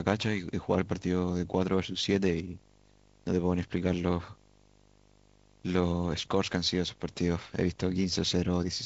la cancha y, y jugar el partido de cuatro versus siete y no te pueden explicar los, los scores que han sido esos partidos. He visto quince cero dieciséis